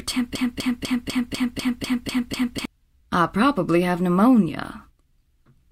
temp I probably have pneumonia,